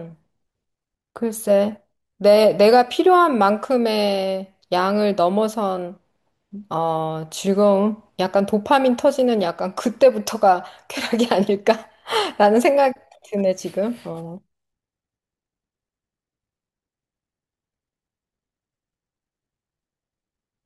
글쎄 내, 내가 필요한 만큼의 양을 넘어선 어, 즐거움? 약간 도파민 터지는 약간 그때부터가 쾌락이 아닐까? 라는 생각이 드네, 지금. 어.